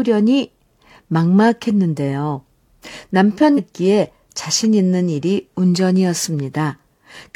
키우려니 막막했는데요. 남편과 운영했기에 자신 있는 일이 운전이었습니다.